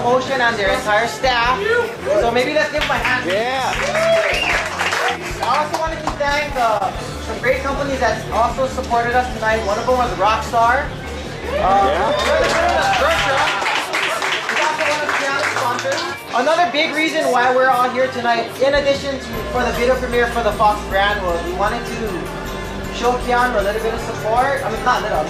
Motion and their entire staff. So maybe let's give my hand. Yeah. I also wanted to thank uh, some great companies that also supported us tonight. One of them was Rockstar. Um, yeah another big reason why we're all here tonight, in addition to for the video premiere for the Fox Brand was we wanted to show Keanu a little bit of support. I mean, not little, a